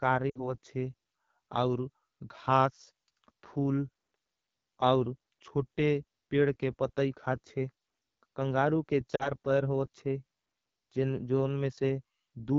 सकारी होत। छे और घास फूल और छोटे पेड के पताई खाथ छे कंगारू। के चार पेड होत छे जिन जोन में से दू